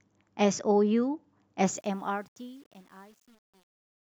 S O U S M R T and I C A